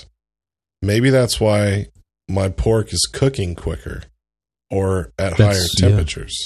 Maybe that's why my pork is cooking quicker or at that's, higher temperatures.